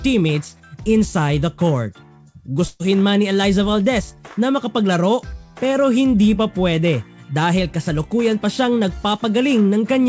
teammates inside the court. Gustuhin man ni Eliza Valdez na makapaglaro pero hindi pa pwede dahil kasalukuyan pa siyang nagpapagaling ng kanyang